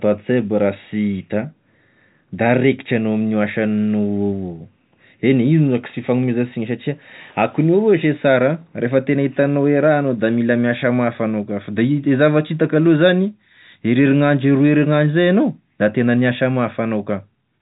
ho ato zao zay ba raha sy hita, da rekitry anao amin'io asanao io avao, eny io gne ka sy hifanomezansiny satria akign'io ohatry sara, rehefa hitanao hoe raha anao da mila miasa mafy anao ka f'da ny zavatra hitako aloha zany heriherinandro e roy heriherinandro zay enao da tena niasa mafy anao ka.